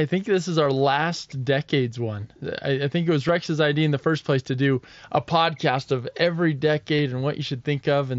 I think this is our last decades one. I, I, think it was Rex's idea in the first place to do a podcast of every decade and what you should think of, and